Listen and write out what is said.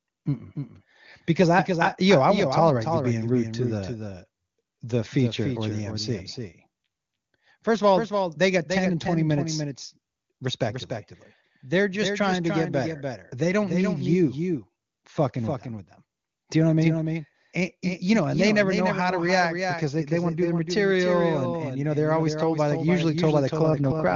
Mm-mm. Because I, I, yo, I won't tolerate you being rude to the, the feature or the MC. First of all, they got 10 and 20 minutes respectively. They're just trying to get better. They don't need you fucking with them. Do you know what I mean? And, you know, and they never know how to react because they, they want to do their material and and you know they're always told by like usually told by the club no crowd